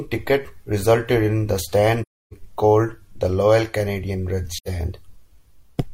ticket resulted in the stand called the Loyal Canadian Red Stand.